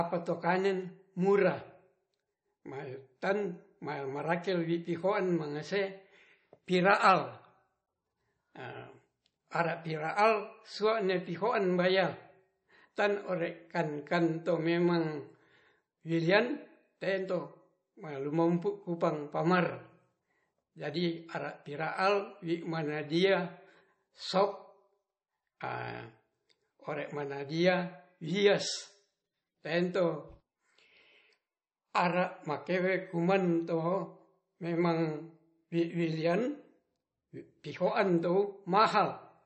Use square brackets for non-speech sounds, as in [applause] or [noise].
apato kanen murah mantan marakel witihoan mengese pira'al [hesitation] ara pira'al sua'ne pi hoan bayah tan ore' kan-kan to memang wilian teen to malumompu kupang pamar, jadi ara pira'al wimana manadia sop [hesitation] ore manadia wies [noise] taento are makewe kuman toho memang bi'wiliawaran pihoan tow mahal